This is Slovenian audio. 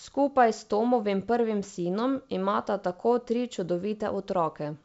Skupaj s Tomovim prvim sinom imata tako tri čudovite otroke.